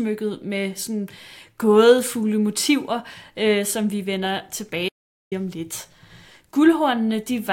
udsmykket med sådan gådefulde motiver, øh, som vi vender tilbage lige om lidt. Guldhornene de